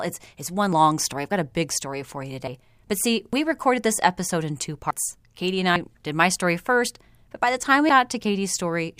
it's it's one long story. I've got a big story for you today. But see, we recorded this episode in two parts. Katie and I did my story first, but by the time we got to Katie's story,